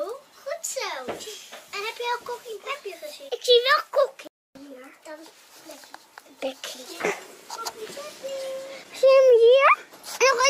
Goed zo. En heb je al en Peppy gezien? Ik zie wel Cookie hier. Dat is Bekkie. Bekkie. Peppy. Zie je hem hier? En dan gaat